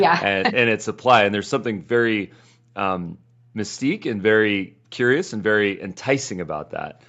yeah. and, and it's apply. And there's something very um, mystique and very curious and very enticing about that.